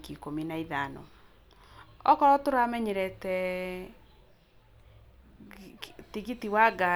ikũmi na ithano, okorwo tũramenyerete tigiti wa ngari